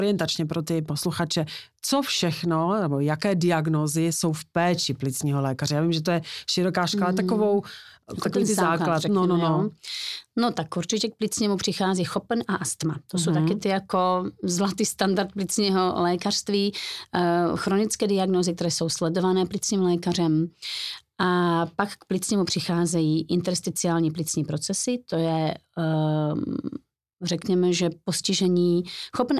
orientačně pro ty posluchače, co všechno, nebo jaké diagnózy jsou v péči plicního lékaře. Já vím, že to je široká škála mm. takovou, takový základ. základ řekneme, no, no, no. No tak určitě k plicnímu přichází chopen a astma. To mm-hmm. jsou mhm. taky ty jako zlatý standard plicního lékařství, eh, chronické diagnózy, které jsou sledované plicním lékařem. A pak k plicnímu přicházejí intersticiální plicní procesy, to je um, řekněme, že postižení, chopný